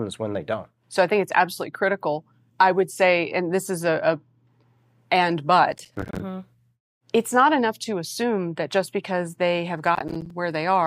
when they don't? So I think it's absolutely critical. I would say, and this is a, a and but, mm-hmm. mm-hmm. it's not enough to assume that just because they have gotten where they